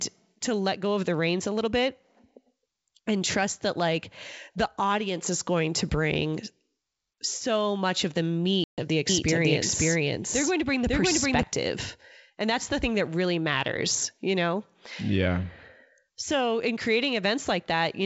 to let go of the reins a little bit and trust that like the audience is going to bring so much of the meat of the experience. They're going to bring the perspective. And that's the thing that really matters, you know? Yeah. So, in creating events like that, you